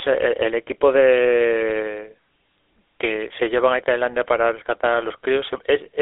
eh, eh, el, equipo de que se llevan a Tailandia para rescatar a los críos, es,